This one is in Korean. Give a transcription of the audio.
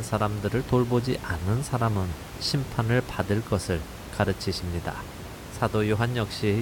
사람들을 돌보지 않는 사람은 심판을 받을 것을 가르치십니다. 사도 요한 역시